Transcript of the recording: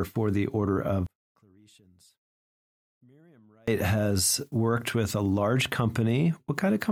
for the Order of Claretians. Miriam Wright has worked with a large company. What kind of